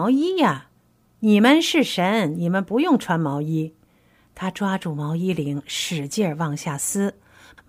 衣呀？你们是神，你们不用穿毛衣。他抓住毛衣领，使劲往下撕，